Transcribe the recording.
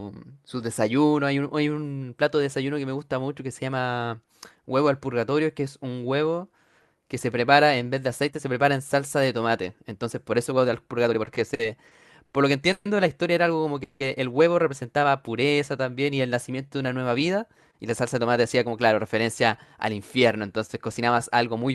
sus desayunos. Hay un, hay un plato de desayuno que me gusta mucho que se llama huevo al purgatorio, que es un huevo que se prepara en vez de aceite, se prepara en salsa de tomate. Entonces, por eso huevo del purgatorio, porque se. Por lo que entiendo, la historia era algo como que el huevo representaba pureza también y el nacimiento de una nueva vida. Y la salsa de tomate hacía como, claro, referencia al infierno. Entonces cocinabas algo muy